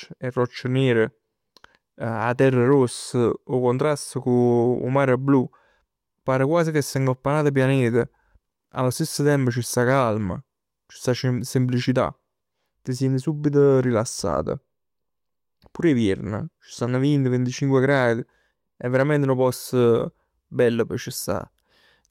'E rocce nere, 'a terra rossa, 'o contrasto cu 'o mare blu. Pare quasi che staj ngopp 'a n'atu pianeta. Allo stesso tempo ci sta calma. Ci sta semplicità. T' sient subito rilassat. Pur 'e viern, ci stann vint, vinticinc gradi. È veramente nu post bello p' c' sta.